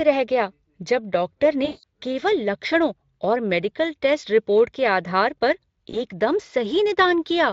रह गया जब डॉक्टर ने केवल लक्षणों और मेडिकल टेस्ट रिपोर्ट के आधार पर एकदम सही निदान किया!